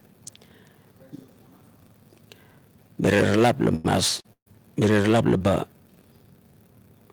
Mirie ra lap la mas, mirie ra lap laba